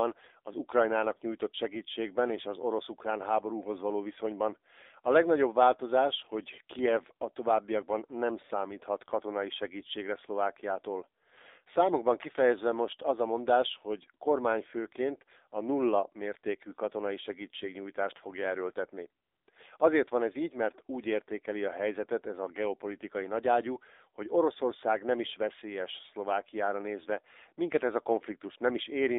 az Ukrajnának nyújtott segítségben és az orosz-ukrán háborúhoz való viszonyban. A legnagyobb változás, hogy Kiev a továbbiakban nem számíthat katonai segítségre Szlovákiától. Számokban kifejezve most az a mondás, hogy kormányfőként a nulla mértékű katonai segítségnyújtást fogja erőltetni. Azért van ez így, mert úgy értékeli a helyzetet ez a geopolitikai nagyágyú, hogy Oroszország nem is veszélyes Szlovákiára nézve, minket ez a konfliktus nem is érint,